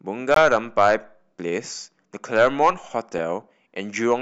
Bunga Rampai Place The Claremont Hotel and Jurong